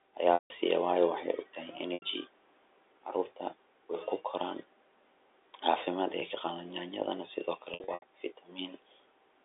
aya laasiya wayo waxay utahay energy carurta way kukoran, caafimad ayay ka qaadan, nyaanyadana sidokale waa fitamiin